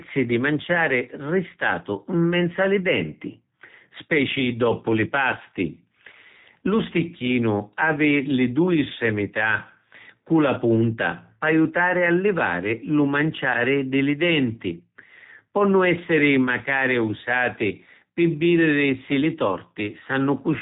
pezzi di manciari ristatu in menzu a li denti, speci doppu li pasti. Lu sticchinu havi li dui stremità cu la punta p’aiutari a livari lu manciari di li denti. Ponnu essiri macari usati pi vidiri si li torti s’hannu